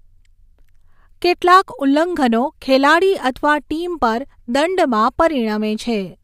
કેટલાંક ઉલ્લંઘનો ખેલાડી અથવા ટીમ પર દંડમાં પરિણમે છે.